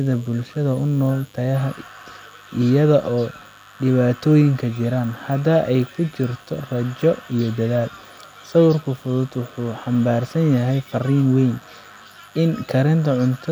sida ay bulshada u nool tahay iyada oo dhibaatooyinkeedu jiraan, haddana ay ku jirto rajo iyo dadaal. Sawirkan fudud wuxuu xambaarsan yahay fariin weyn: in karinta cunto